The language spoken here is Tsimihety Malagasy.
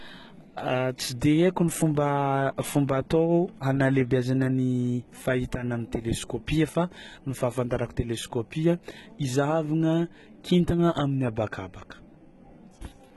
Tsy de haiko ny fomba fomba atao hanalehibiazana ny fahitana am'teleskôpia fa ny fahafantarako teleskôpia izahavagna kintagna amin'ny habakabaka.